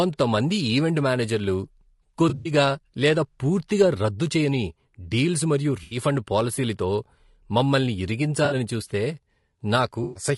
కొంతమంది ఈవెంట్ మేనేజర్లు కొద్దిగా లేదా పూర్తిగా రద్దు చేయని డీల్స్ మరియు రిఫండ్ పాలసీలతో మమ్మల్ని ఇరికించాలని చూస్తే నాకు